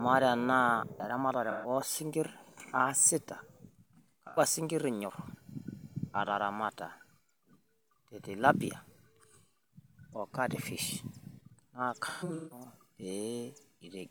emaa tenaa eramatare osinkirr aa sita kakua sinkirr inyorr ataramata, katilapiaa ocatfish, naa kainyioo pee